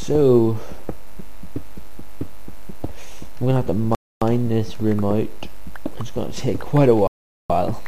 so I'm gonna have to mine this room out it's gonna take quite a while